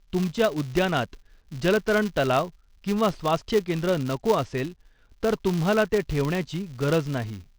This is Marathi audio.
तुमच्या उद्यानात जलतरण तलाव किंवा स्वास्थ्य केंद्र नको असेल तर तुम्हाला ते ठेवण्याची गरज नाही.